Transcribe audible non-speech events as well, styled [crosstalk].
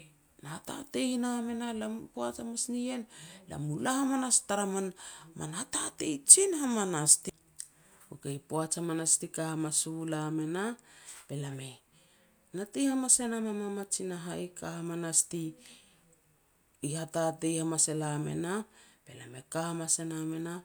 hatatei nam e nah. Poaj hamas ne nah lam mu la hamas tara min hatatei jen hamanas. [hesitation] Okei, poaj hamanas ti ka hamanas u lam e nah, be lam e natei hamas e nam a mamajin a hai ka hamanas ti hatatei hamas elam e nah, be lam e ka hamas a nam e nah,